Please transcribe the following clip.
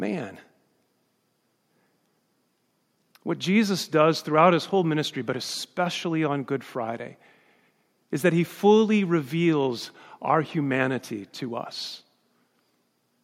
man. What Jesus does throughout his whole ministry, but especially on Good Friday, is that he fully reveals our humanity to us.